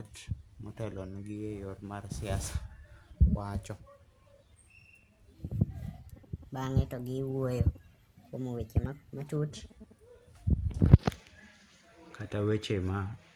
ng'at motelonegi e yore mag siasa wacho. Bang'e to giwuoyo kuom weche matut kata manyalo